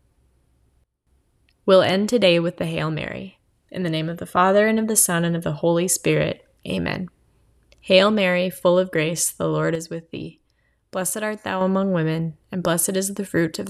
We'll end today with the Hail Mary. In the name of the Father, and of the Son, and of the Holy Spirit. Amen. Hail Mary, full of grace, the Lord is with thee. Blessed art thou among women, and blessed is the fruit of